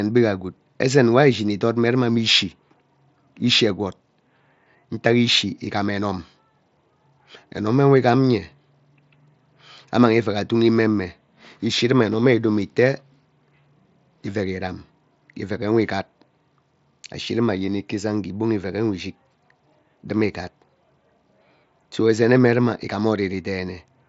gbegha mme gwood ezen wari ishini idod me ruma mme ishii ishi egwud ntak ishi igham enok enomewe igham ye ammay iveg aduhi memee enomewe idome itaa iveg iram gee iveg nwe igat ashi ruma ayen ike zang gee igbohne iveg nwe ishi ruma igat so ezememe ruma igham oriri deene